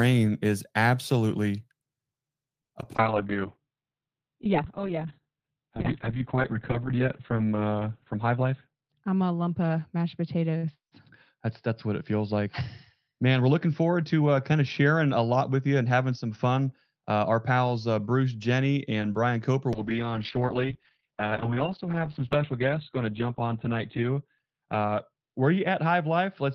brain is absolutely a pile of goo. Yeah. Oh yeah. Have yeah. you have you quite recovered yet from uh from Hive Life? I'm a lump of mashed potatoes. That's that's what it feels like. Man, we're looking forward to uh, kind of sharing a lot with you and having some fun uh, our pals uh, Bruce Jenne and Brian Koper will be on shortly. Uh, and we also have some special guests going to jump on tonight, too. are uh, you at Hive Life? Let's